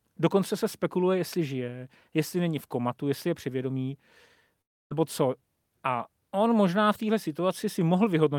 Dokonce se spekuluje, jestli žije, jestli není v komatu, jestli je přivědomí, nebo co. A on možná v téhle situaci si mohl